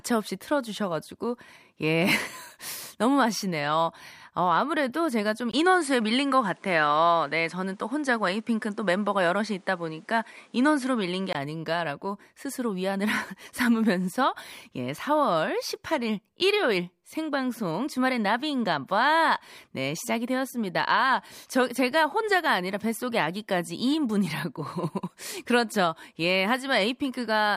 가차없이 틀어주셔가지고, 예. 너무 맛있네요. 어, 아무래도 제가 좀 인원수에 밀린 것 같아요. 네, 저는 또 혼자고 에이핑크는 또 멤버가 여럿이 있다 보니까 인원수로 밀린 게 아닌가라고 스스로 위안을 삼으면서, 예, 4월 18일 일요일 생방송 주말엔 나비인가 봐. 네, 시작이 되었습니다. 아, 저 제가 혼자가 아니라 뱃속에 아기까지 2인분이라고. 그렇죠. 예, 하지만 에이핑크가